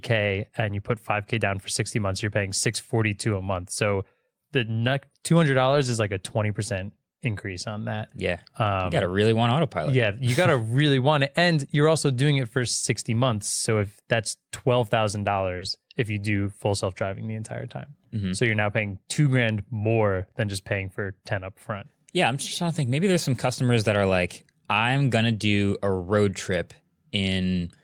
40K and you put 5K down for 60 months, you're paying 642 a month. So the $200 is like a 20% increase on that. Yeah. Um, you got to really want autopilot. Yeah. You got to really want it. And you're also doing it for 60 months. So if that's $12,000 if you do full self driving the entire time. Mm-hmm. So you're now paying two grand more than just paying for 10 up front. Yeah. I'm just trying to think maybe there's some customers that are like, I'm going to do a road trip in